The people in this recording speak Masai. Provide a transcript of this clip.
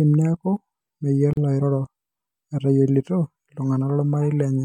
niaku meidim airoro o atayiolito iltungana lomarei lenye.